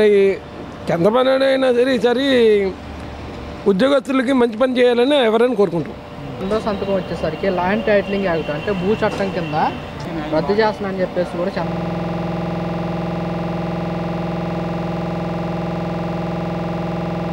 చంద్రబాబు నాయుడు అయినా సరే ఈసారి ఉద్యోగస్తులకి మంచి పని చేయాలని ఎవరైనా కోరుకుంటారు రెండో సంతకం వచ్చేసరికి ల్యాండ్ టైటిలింగ్ యాక్ట్ అంటే భూ చట్టం కింద రద్దు అని చెప్పేసి కూడా